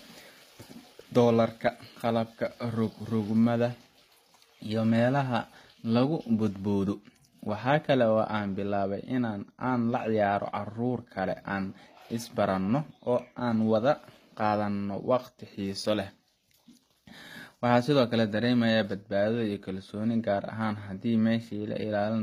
doollarka, qalabka rog-rogmada iyo meelaha lagu boodboodo. Waxa kale oo aan bilaabay in aan la ciyaaro carruur kale, aan is-baranno, oo aan wada qaadanno waqti xiiso leh. Waxaan sidoo kale dareemay badbaado iyo kalsooni, gaar ahaan haddii meeshaasi ay ilaalinayaan